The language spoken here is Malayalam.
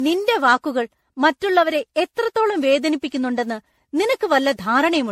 നിൻ്റെ വാക്കുകൾ മറ്റുള്ളവരെ എത്രത്തോളം വേദനിപ്പിക്കുന്നുണ്ടെന്ന് നിനക്ക് വല്ല ധാരണയും